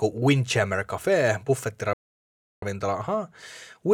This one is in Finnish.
joku Windjammer Cafe, buffettiravintola, aha.